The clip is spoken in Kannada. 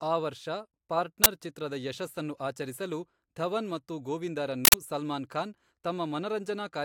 ಆ ವರ್ಷ, ಪಾರ್ಟ್ನರ್, ಚಿತ್ರದ ಯಶಸ್ಸನ್ನು ಆಚರಿಸಲು, ಧವನ್ ಮತ್ತು ಗೋವಿಂದರನ್ನು ಸಲ್ಮಾನ್ ಖಾನ್‌ ತಮ್ಮ ಮನರಂಜನಾ